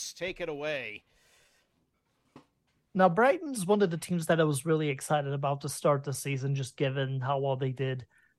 take it away. Now, Brighton's one of the teams that I was really excited about to start the season, just given how well they did